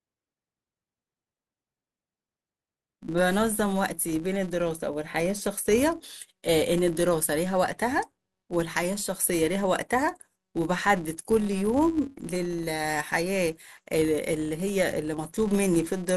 بنظم وقتي بين الدراسة والحياة الشخصية آه، إن الدراسة ليها وقتها والحياة الشخصية ليها وقتها وبحدد كل يوم للحياة ال- اللي هي اللي مطلوب مني في